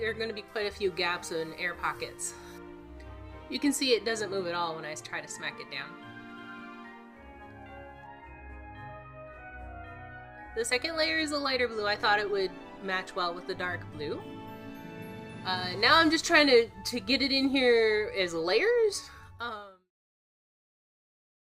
there are going to be quite a few gaps and air pockets. You can see it doesn't move at all when I try to smack it down. The second layer is a lighter blue. I thought it would match well with the dark blue. Uh, now I'm just trying to, to get it in here as layers um, and smoothing it as best as I